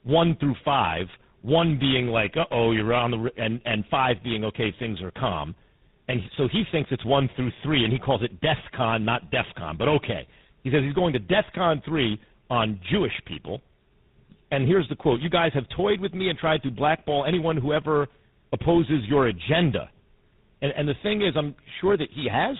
one through five. One being like, "Uh oh, you're on the," and and five being, "Okay, things are calm." And so he thinks it's one through three, and he calls it Death Con, not DEF CON, but okay. He says he's going to DEF CON 3 on Jewish people. And here's the quote You guys have toyed with me and tried to blackball anyone who ever opposes your agenda. And and the thing is, I'm sure that he has